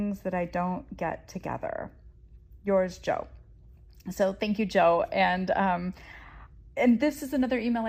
things that I don't get together. Yours, Joe. So thank you, Joe. And um, and this is another email I